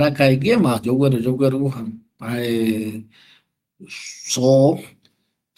arakae guiema yugueru yogueru jae soo